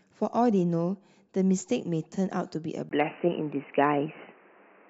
for all they know the mistake may turn out to be a blessing in disguise